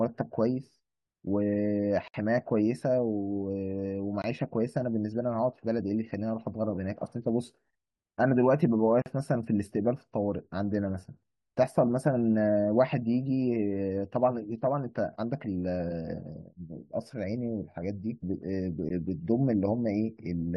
مرتب كويس وحمايه كويسه و- ومعيشه كويسه انا بالنسبه لي انا هقعد في بلدي ايه اللي يخليني اروح اتغرب هناك اصل انت بص انا دلوقتي ببقى واقف مثلا في الاستقبال في الطوارئ عندنا مثلا تحصل مثلا آه، واحد يجي آه، طبعا طبعا انت عندك ال- آه، القصر العيني والحاجات دي ب- آه، ب- بتضم اللي هم ايه ال-